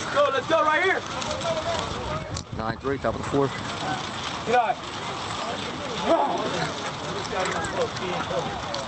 go, let's go right here. 9-3, top of the fourth. Get out.